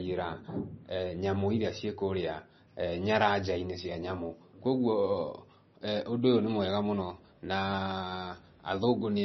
gũthaiyĩra [eeh]nyamũ iria cikũrĩa nyaranjainĩ cia nyamũ, kwoguo [eeh]ũndũ ũyũ nĩ mwega mũno, na athũngũ, nĩ